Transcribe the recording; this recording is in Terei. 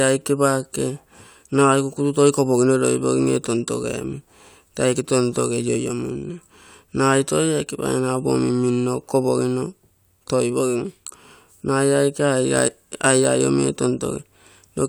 aike paake kukutu toi kopogino loipogin ee tontoge omi, tee aike tontoge intomunne. Nagai toi ee aike painap omi minno kopogino toipogin. Nagai ee aike aiai omi ee tontoge, noke